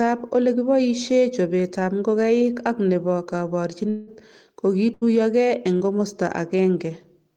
ab olekiboishe chobet ab ngokenik ak nebo kaborjibet kokituyokei eng komasta akenge